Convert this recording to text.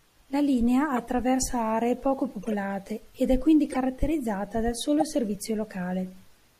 La linea attraversa aree poco popolate ed è quindi caratterizzata dal solo servizio locale.